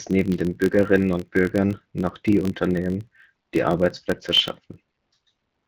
neben den Bürgerinnen und Bürgern noch die Unternehmen, die Arbeitsplätze schaffen.